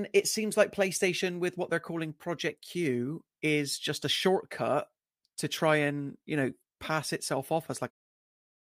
it seems like PlayStation, with what they're calling Project Q, is just a shortcut to try and, you know, pass itself off as like a handheld when that's